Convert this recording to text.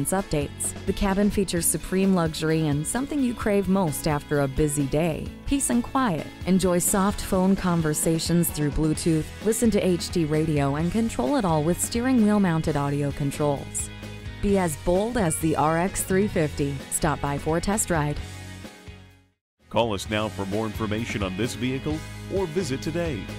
updates. The cabin features supreme luxury and something you crave most after a busy day peace and quiet. Enjoy soft phone conversations through Bluetooth, listen to HD radio, and control it all with steering wheel mounted audio audio controls. Be as bold as the RX 350. Stop by for a test ride. Call us now for more information on this vehicle or visit today.